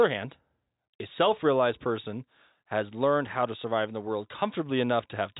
other hand, a self realized person has learned how to survive in the world comfortably enough to have